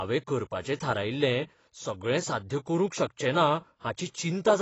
हांवें करपाचें थारायिल्लें सगळें साध्य करूंक शकचेंना हाची चिंता